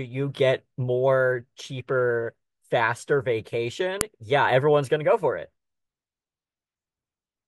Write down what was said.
you get more cheaper, faster vacation, yeah, everyone's gonna go for it.